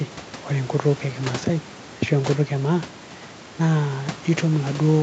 Kore enkutuk e kimaasai asho nkutuk e maa naa etuum naado